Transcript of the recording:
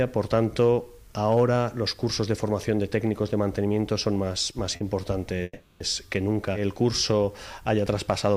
por tanto Ahora los cursos de formación de técnicos de mantenimiento son más, más importantes que nunca. El curso haya traspasado